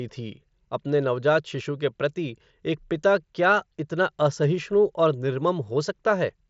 थी, अपने नवजात शिशु के प्रति, एक पिता क्या, इतना असहिष्णु, और निर्मम हो सकता है